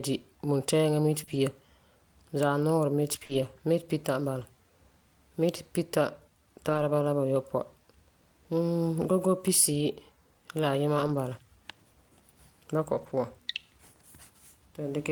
di, wuntɛɛŋan mita pia zaanuurɛ mita pia, mitepita n bala. Mitepita tara bala buyopɔi Mm, gogo pisiyi la ayima n bala bakɔi puan ti n dikɛ